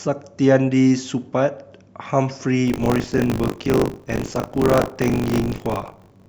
Saktiandi Supaat Humphrey Morrison Burkill and Sakura Teng Ying Hua